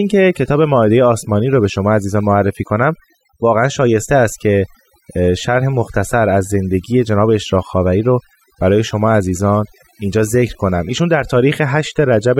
اینکه کتاب مایده آسمانی رو به شما عزیزان معرفی کنم واقعا شایسته است که شرح مختصر از زندگی جناب اشراق خاوری رو برای شما عزیزان اینجا ذکر کنم ایشون در تاریخ 8 رجب